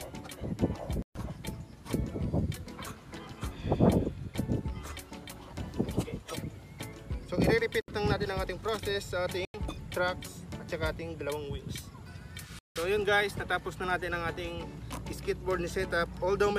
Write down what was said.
complete lang natin ang ating process sa ating trucks at saka ating dalawang wheels. So yun guys, natapos na natin ang ating skateboard ni setup. Although